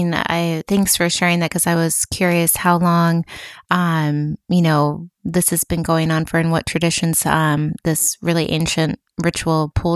mean, I thanks for sharing that because I was curious how long, um, you know, this has been going on for and what traditions um this really ancient ritual pulled